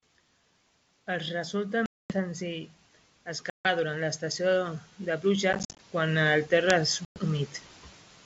Els resulta senzill excavar durant l'estació de pluges, quan el terra és humit.